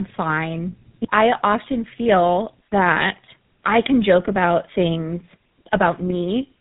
fine. I often feel that I can joke about things about me,